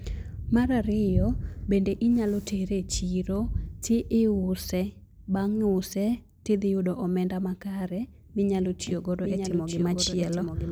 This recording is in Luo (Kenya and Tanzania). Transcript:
Mar ariyo, bende inyalo tere e chiro, tiuse, bang' use tidhi yudo omenda makare, minyalo tiyogo etimo gimachielo.